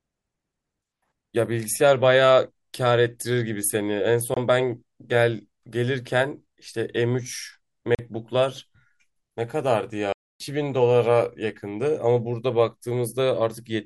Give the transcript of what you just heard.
Ya bilgisayar bayağı kâr ettirir gibi seni. En son ben gel gelirken işte M3 MacBook'lar ne kadardı ya? 2000 dolara yakındı ama burada baktığımızda artık